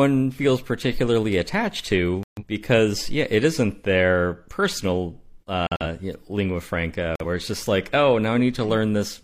one feels particularly attached to because, yeah, it isn't their personal uh, lingua franca, where it's just like, oh, now I need to learn this